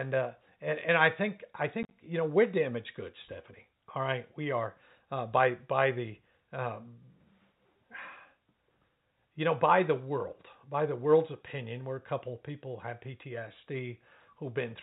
uh, and, and I think, I think, you know, we're damaged goods, Stephanie. All right. We are uh, by, by the, um, you know, by the world, by the world's opinion, we're a couple people have PTSD who've been